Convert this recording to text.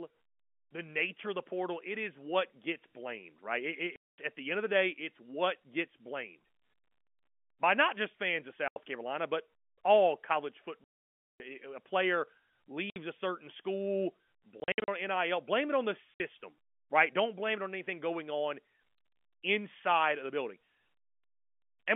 the nature of the portal. It is what gets blamed, right? It, it, at the end of the day, it's what gets blamed by not just fans of South Carolina, but all college football A player leaves a certain school, Blame it on NIL. Blame it on the system, right? Don't blame it on anything going on inside of the building. And